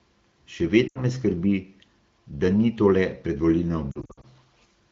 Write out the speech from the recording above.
Še vedno me skrbi, da ni to le predvolilna obljuba.